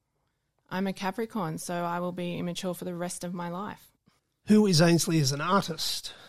I'm a Capricorn, so I will be immature for the rest of my life. Who is Ainsley as an artist?